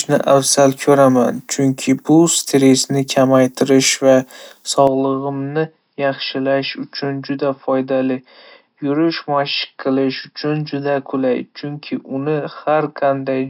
afzal ko'raman, chunki bu stressni kamaytirish va sog'lig'imni yaxshilash uchun juda foydali. Yurish mashq qilish uchun juda qulay, chunki uni har qanday